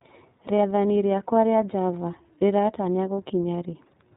Rĩathani rĩakwa rĩa Java rĩratanya gũkinya rĩ